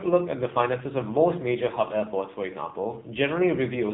look at the finances of most major hub airports for example generally reveals